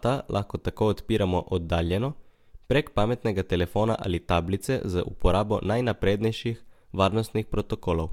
lahko tako odpiramo oddaljeno, prek pametnega telefona ali tablice z uporabo najnaprednejših varnostnih protokolov.